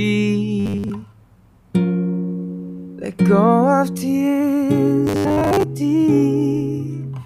be? Let go of the anxiety.